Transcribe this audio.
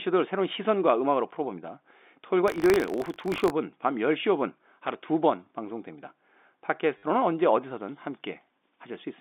이슈들 새로운 시선과 음악으로 풀어봅니다. 토요일과 일요일 오후 2시 5분, 밤 10시 5분 하루 두 번 방송됩니다. 팟캐스트로는 언제 어디서든 함께 하실 수